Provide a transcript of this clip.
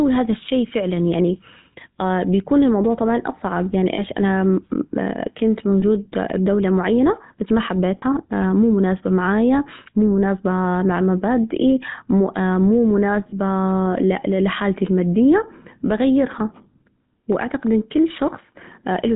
هذا الشي فعلاً، يعني بيكون الموضوع طبعاً أصعب يعني إيش؟ أنا كنت موجود بدولة معينة بس ما حبيتها، مو مناسبة معايا، مو مناسبة مع مبادئي، مو مناسبة لحالتي المادية، بغيرها، وأعتقد إن كل شخص له